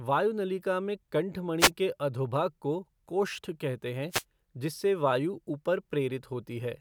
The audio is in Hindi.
वायुनलिका में कण्ठमणि के अधोभाग को कोष्ठ कहते है जिससे वायु उपर प्रेरित होती है।